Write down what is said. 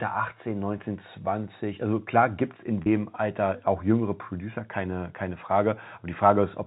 18, 19, 20. Also klar gibt es in dem Alter auch jüngere Producer, keine, keine Frage. Aber die Frage ist, ob